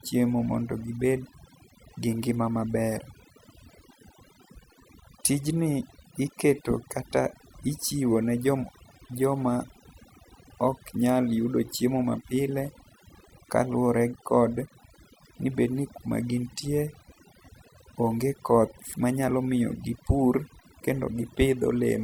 chiemo mondo gi bed gi ngima ma ber. Tijni iketo kata ichiwo ne jo ma ok nyal yudo chiemo ma pile kaluore kod ni bed ni ku ma gin tie onge koth ma nyalo miyo gi pur kendo gi pidh olembe.